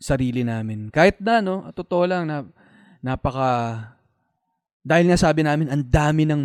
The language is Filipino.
sarili namin. Kahit na, no, totoo lang na napaka dahil nga sabi namin, ang dami ng